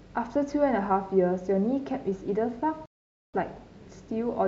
after two and a half years your knee cap is either tough like steel or